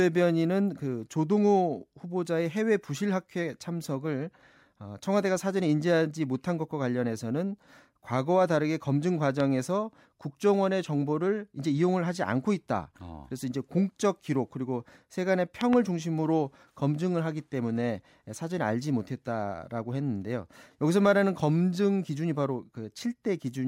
부대변인은 그 조동호 후보자의 해외 부실 학회 참석을 어, 청와대가 사전에 인지하지 못한 것과 관련해서는 과거와 다르게 검증 과정에서 국정원의 정보를 이제 이용을 하지 않고 있다. 어. 그래서 이제 공적 기록 그리고 세간의 평을 중심으로 검증을 하기 때문에 사전에 알지 못했다라고 했는데요. 여기서 말하는 검증 기준이 바로 그 7대